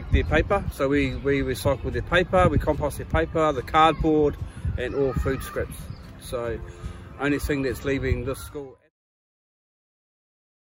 their paper. So we, we recycle their paper, we compost their paper, the cardboard, and all food scraps. So only thing that's leaving this school at the moment